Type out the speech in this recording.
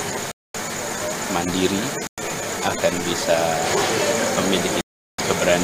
mandiri, akan bisa memiliki keberanian,